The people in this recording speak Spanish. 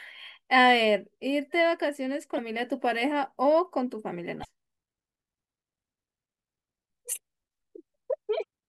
A ver, irte de vacaciones con familia de tu pareja o con tu familia nada